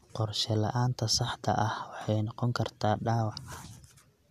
Qorshe la'aanta saxda ah waxay noqon kartaa dhaawac.